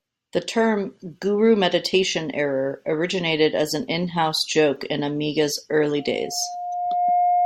The term "Guru Meditation Error" originated as an in-house joke in Amiga's early days.